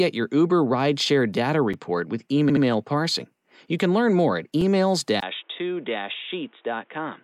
Get Your Uber Rideshare Data Report with Email Parsing. You can learn more at emails-2-sheets.com.